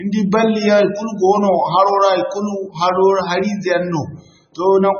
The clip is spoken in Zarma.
di balli yaŋ i kulu goono haro ra ikulu haro harize yaŋ no. Toh naŋ